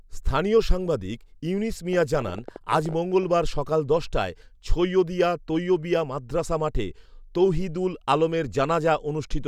স্থানীয় সাংবাদিক ইউনুস মিয়া জানান, আজ মঙ্গলবার সকাল দশটায় ছৈয়দিয়া তৈয়বিয়া মাদ্রাসা মাঠে তৌহিদুল আলমের জানাজা অনুষ্ঠিত